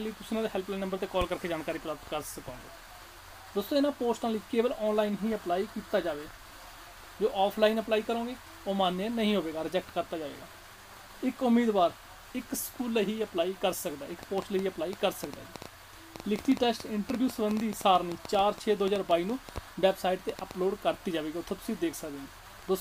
ਲਈ ਤੁਸੀਂ ਉਹਨਾਂ ਦੇ ਹੈਲਪਲਾਈਨ ਨੰਬਰ ਤੇ ਕਾਲ ਕਰਕੇ ਜਾਣਕਾਰੀ ਪ੍ਰਾਪਤ ਕਰ ਸਕੋਗੇ ਦੋਸਤੋ ਇਹਨਾਂ ਪੋਸਟਾਂ ਲਈ ਕੇਵਲ ਆਨਲਾਈਨ ਹੀ ਅਪਲਾਈ ਕੀਤਾ ਜਾਵੇ ਜੋ ਆਫਲਾਈਨ ਅਪਲਾਈ ਕਰੋਗੇ ਉਹ ਮਾਨਯ ਨਹੀਂ ਹੋਵੇਗਾ ਰਿਜੈਕਟ ਕਰਤਾ ਜਾਏਗਾ ਇੱਕ ਉਮੀਦਵਾਰ ਇੱਕ ਸਕੂਲ ਲਈ ਅਪਲਾਈ ਕਰ ਸਕਦਾ ਇੱਕ ਪੋਸਟ ਲਈ ਅਪਲਾਈ ਕਰ ਸਕਦਾ ਹੈ ਲਿਖਤੀ ਟੈਸਟ ਇੰਟਰਵਿਊ ਸੰਬੰਧੀ ਸਾਰਨੀ 4/6/2022 ਨੂੰ ਵੈਬਸਾਈਟ ਤੇ ਅਪਲੋਡ ਕਰਤੀ ਜਾਵੇਗੀ ਉੱਥੇ ਤੁਸੀਂ ਦੇਖ ਸਕਦੇ ਹੋ ਦੋਸਤੋ